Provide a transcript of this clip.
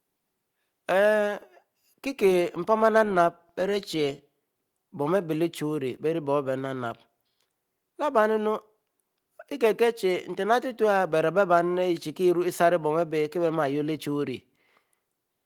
kieh mpan arinap-nap, bon aribiechie wuri, bierie bon, arichie wuri bie rieh bon abieh nap-nap lehbiennue ikie kiehute, nten atutuleh ari kiee beiru, kieh sarri, bon aribeih mieh wuyurro leh-chiewuri